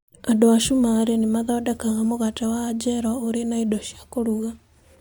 Andũ a Cumarĩ nĩ mathondekaga mũgate wa anjero ũrĩ na indo cia kũruga.